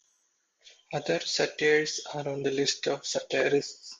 Other satires are on the list of satirists